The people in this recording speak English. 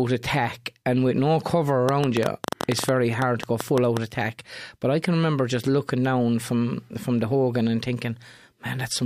out attack and with no cover around you. It's very hard to go full out attack. But I can remember just looking down from from the Hogan and thinking, man, that's some